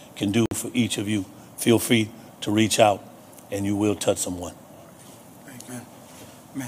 can do for each of you, feel free to reach out and you will touch someone. Amen. Amen.